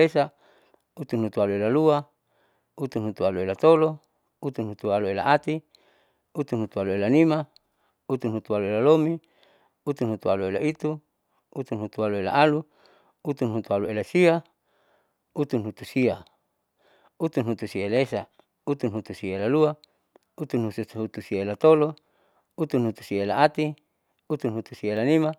esa, utunhutualuela lua, utunhutualuela tolo, utunhutualuela ati, utunhutualuela nima, utunhutualuela lomi, utunhutualuela itu, utunhutualuela alu, utunhutualuela sia, utunhutusia, utunhutusiaela esa, utunhutusiaela lua, utunhutusiaela tolo, utunhutusiaela ati, utunhutusiaela nima.